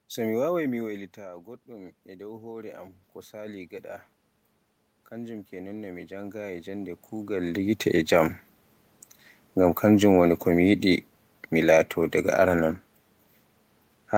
So mi waawai mi waylita goɗɗum e dow hore am ko sali gaɗa, kanjum ke nonno mi janngayi jannde kugaal likita e jam. Ngam kanjum woni ko mi yiɗi mi laato daga aranon, haa